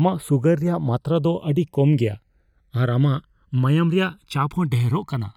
ᱟᱢᱟᱜ ᱥᱩᱜᱟᱨ ᱨᱮᱭᱟᱜ ᱢᱟᱛᱨᱟ ᱫᱚ ᱟᱹᱰᱤ ᱠᱚᱢ ᱜᱮᱭᱟ, ᱟᱨ ᱟᱢᱟᱜ ᱢᱟᱸᱭᱟᱱᱝ ᱨᱮᱭᱟᱜ ᱪᱟᱯ ᱦᱚᱸ ᱰᱷᱮᱨᱚᱜ ᱠᱟᱱᱟ ᱾